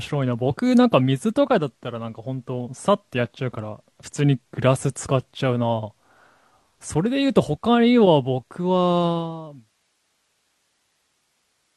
白いな。僕、なんか水とかだったら、なんかほんと、さってやっちゃうから、普通にグラス使っちゃうな。それで言うと、他には僕は、妙なこだわり。